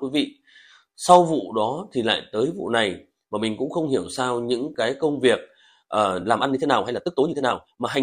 quý vị sau vụ đó thì lại tới vụ này mà mình cũng không hiểu sao những cái công việc à, làm ăn như thế nào hay là tức tối như thế nào mà hành